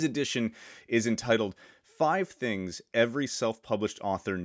edition is entitled Five Things Every Self Published Author